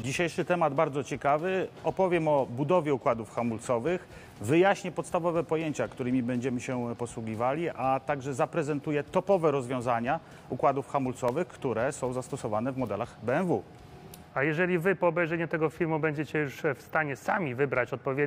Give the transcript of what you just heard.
Dzisiejszy temat bardzo ciekawy. Opowiem o budowie układów hamulcowych, wyjaśnię podstawowe pojęcia, którymi będziemy się posługiwali, a także zaprezentuję topowe rozwiązania układów hamulcowych, które które są zastosowane w modelach BMW. A jeżeli Wy po obejrzeniu tego filmu będziecie już w stanie sami wybrać odpowiedni